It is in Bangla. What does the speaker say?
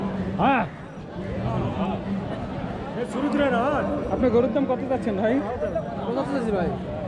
হ্যাঁ হ্যাঁ, আপনি গরুর দাম কত যাচ্ছেন ভাই ভাই